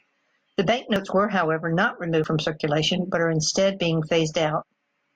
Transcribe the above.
The banknotes were however not removed from circulation, but are instead being phased out.